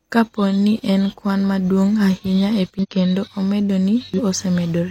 kapo ni en kwan maduong' ahinya e piny kendo omedo ni osemedore